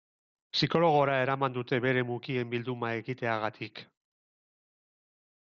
Psikologora eraman dute bere mukien bilduma egiteagatik.